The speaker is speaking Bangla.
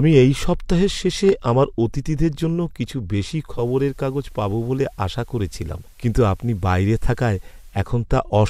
আমি এই সপ্তাহের শেষে আমার অতিথিদের জন্য কিছু বেশি খবরের কাগজ পাব বলে আশা করছিলাম, কিন্তু আপনি বাইরে থাকায় এখন তা